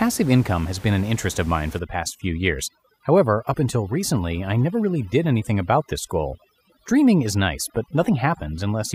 Passive income has been an interest of mine for the past few years. However, up until recently, I never really did anything about this goal. Dreaming is nice, but nothing happens unless